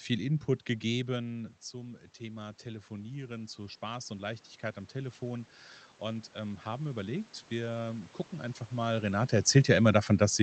viel Input gegeben zum Thema Telefonieren, zu Spaß und Leichtigkeit am Telefon und ähm, haben überlegt, wir gucken einfach mal, Renate erzählt ja immer davon, dass